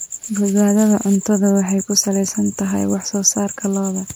Badbaadada cuntadu waxay ku salaysan tahay wax soo saarka lo'da.